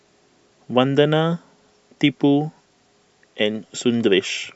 Vandana Tipu and Sundaresh